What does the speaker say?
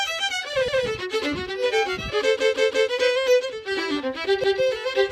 All right